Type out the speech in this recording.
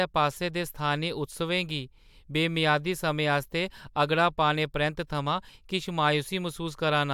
आस्सै-पास्सै दे स्थानी उत्सवें गी बेमियादे समें आस्तै अगड़ा पाने परैंत्त थमां किश मायूसी मसूस करा